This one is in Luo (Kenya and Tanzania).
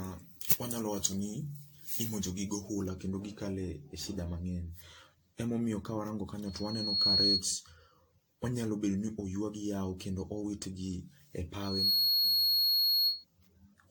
wanyalo wacho ni imonjo gi gohula kendo gikale e shida mang'eny. Emomiyo kawarango kanyo to waneno ka rech, onyalo bedo ni oywa gi yawo kendo owit gi e pawe man kwondego